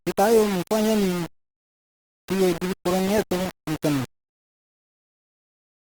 chitta ayon fwa yami we dur kurnge tu n kin